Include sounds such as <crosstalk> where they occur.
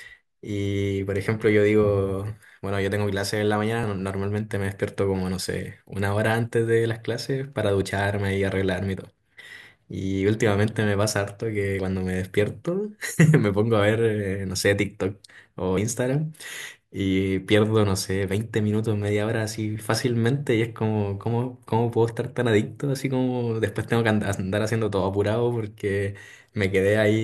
Y por ejemplo, yo digo, bueno, yo tengo clases en la mañana, no- normalmente me despierto como, no sé, una hora antes de las clases para ducharme y arreglarme y todo. Y últimamente me pasa harto que cuando me despierto <laughs> me pongo a ver, eh, no sé, TikTok o Instagram y pierdo, no sé, 20 minutos, media hora así fácilmente y es como, ¿cómo, cómo puedo estar tan adicto? Así como después tengo que and- andar haciendo todo apurado porque me quedé ahí